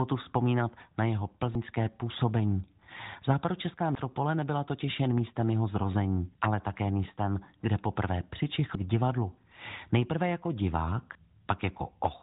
vzpomínat na jeho plzeňské působení. Západočeská metropole nebyla totiž jen místem jeho zrození, ale také místem, kde poprvé přičichl k divadlu. Nejprve jako divák, pak jako